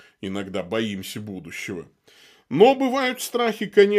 иногда боимся будущего. Но бывают страхи, конечно,